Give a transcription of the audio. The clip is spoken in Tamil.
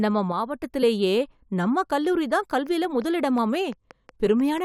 நம்ம மாவட்டத்துலேயே நம்ம கல்லூரி தான் கல்வில முதல் இடமாமே, பெருமையான